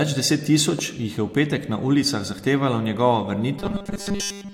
Več deset tisoč jih je v petek na ulicah zahtevalo njegovo vrnitev na predsedniški